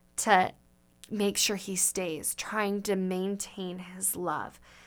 to make sure he stays, trying to maintain his love,